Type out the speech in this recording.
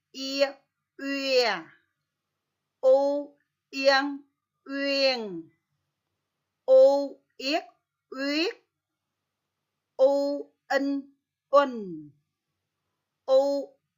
y u, u yên uyên u yết uyết u in un u